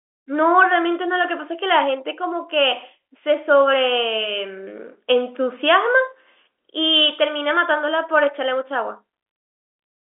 No, realmente no, lo que pasa es que la gente como que se sobre mm, entusiasma Y termina matándola por echarle mucha agua.